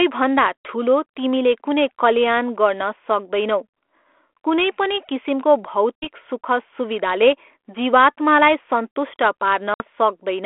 सबैभन्दा ठुलो तिमीले कुनै कल्याण गर्न सक्दैनौ, कुनै पनि किसिमको भौतिक सुखसुविधाले जीवात्मालाई सन्तुष्ट पार्न सक्दैन।